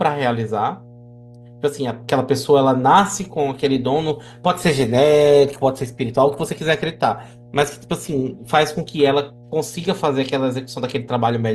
para realizar? Tipo Assim, aquela pessoa ela nasce com aquele dom, no- pode ser genético, pode ser espiritual, o que você quiser acreditar, mas que tipo assim faz com que ela consiga fazer aquela execução daquele trabalho